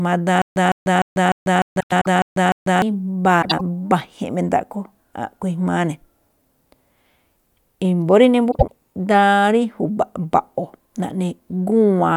ijmaa daan mba̱a̱, mbaje̱ mi̱ndaꞌkho, a̱ꞌkhue̱n ijmaa ne̱. I̱mba̱ rí nimb u̱ꞌ, daan rí ju̱ba̱ꞌ mba̱ꞌo̱, naꞌne gúwan